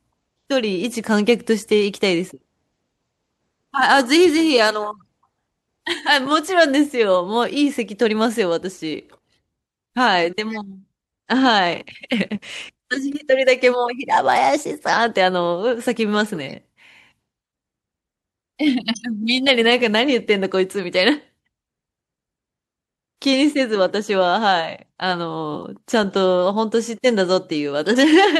一人一観客として行きたいです。はい、あ、ぜひぜひ、あの、はい、もちろんですよ。もういい席取りますよ、私。はい、でも、はい。私一人だけもう、平林さんってあの、叫びますね。みんなになんか何言ってんだこいつみたいな。気にせず私は、はい。あの、ちゃんと本当知ってんだぞっていう私。